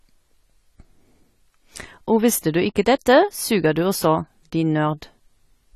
Og visste du ikke dette, suger du også, din nørd!